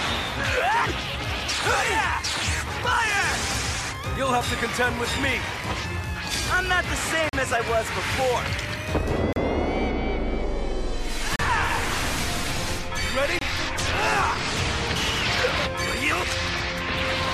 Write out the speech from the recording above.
Fire! You'll have to contend with me. I'm not the same as I was before. You ready? Yield!